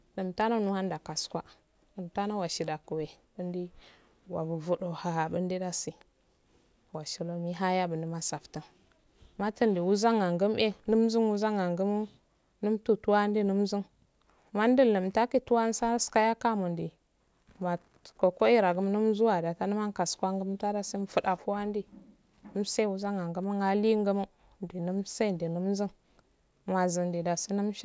Unttahanulo wanda kaksua untanlo washinague undi wabubu do ha bundi dasi woshimilo haya bulo masafttun matuwuzan anggum eeh numzzon muzzan anggum numttum tuwa ndunum zzum mandulumtadun tuwanskan kaya kayamndd kokeragi mzuwa dai kal mahn kasuwangu umfuɗa fu wandi umsse uzzuyangumo alle ngumo umdun umasse umdunum ssum mazum eh dasi mdunu